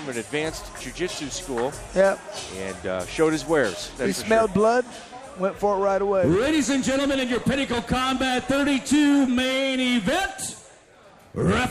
an advanced jiu-jitsu school. Yep. And uh, showed his wares. he smelled sure. blood, went for it right away. Ladies and gentlemen, in your Pinnacle Combat 32 main event, Referee